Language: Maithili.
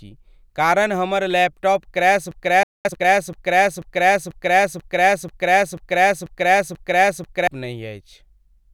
कारण हमर लैपटॉप क्रैश नहि अछि।